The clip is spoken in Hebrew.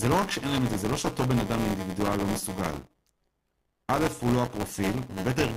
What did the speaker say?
זה לא רק שאין להם את זה, זה לא שאותו בן אדם אינדיבידואל לא מסוגל. א', הוא לא הפרופיל, וב', הארגון